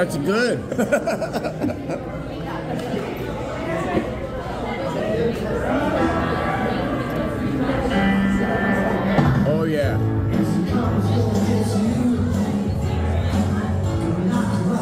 That's good.